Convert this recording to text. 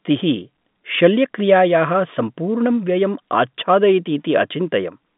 शल्यक्रियायाः सम्पूर्णं व्ययम् आच्छादयतीति अचिन्तयम्।